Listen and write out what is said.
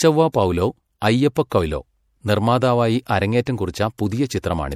Kochavva Paulo Ayyappa Coelho നിർമ്മാതാവായി അരങ്ങേറ്റം കുറിച്ച പുതിയ ചിത്രമാണിത്.